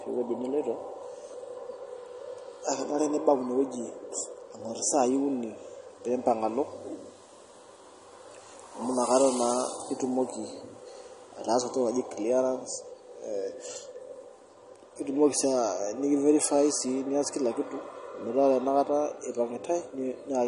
ashu ewueji niloito naa kenare nibau inewueji eng'orr isai uni peimpang alo amu inakata naa itumoki ataasa entoki naji clearance eh itumoki sii uh nikiverifae sii nias kila kitu metaa ore enakata ipang'itae ni naa